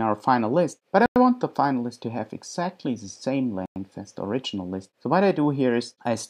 our final list, but I want the final list to have exactly the same length as the original list. So what I do here is I